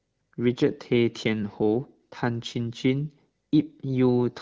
Richard Tay Tian Hoe Tan Chin Chin Ip Yiu